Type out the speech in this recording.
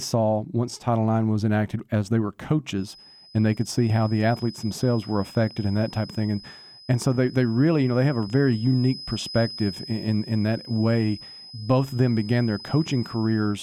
saw once Title IX was enacted as they were coaches and they could see how the athletes themselves were affected and that type of thing. And, and so they, they really, you know, they have a very unique perspective in, in, in that way. Both of them began their coaching careers